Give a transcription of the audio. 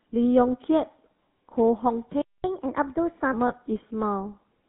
Lee Yong Kiat Koh Hong Teng and Abdul Samad Ismail